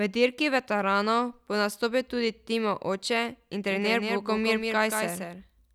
dirki veteranov bo nastopil tudi Timov oče in trener Bogomir Gajser.